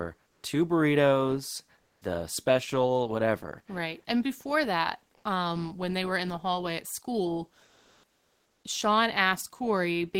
two burritos, the special, whatever. Right. And before that, um, when they were in the hallway at school, Sean asked Corey